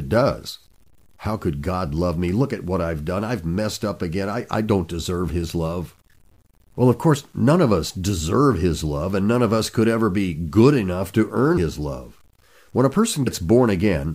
it does. How could God love me? Look at what I've done. I've messed up again. I, I don't deserve His love. Well, of course, none of us deserve His love, and none of us could ever be good enough to earn His love. When a person gets born again